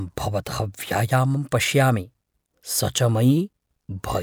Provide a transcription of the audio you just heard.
भवतः व्यायामं पश्यामि, स च मयि